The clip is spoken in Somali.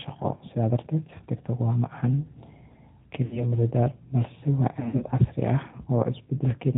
shaqo. Sidaa darteed, TikTok ma ahan oo keliya madadaalo, balse waa aalad casri ah oo isbeddel keeni